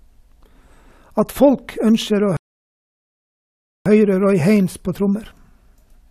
- At folk ønskjer å høyre Roy Haynes på trommer.